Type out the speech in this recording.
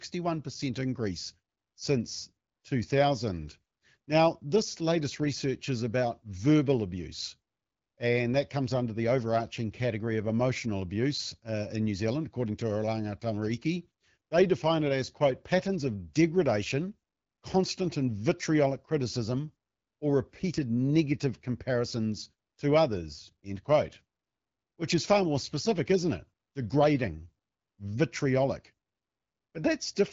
61% increase since 2000. Now, this latest research is about verbal abuse, and that comes under the overarching category of emotional abuse uh, in New Zealand, according to Oranga Tamariki. They define it as, quote, patterns of degradation, constant and vitriolic criticism, or repeated negative comparisons to others, end quote. Which is far more specific, isn't it? Degrading, vitriolic. But that's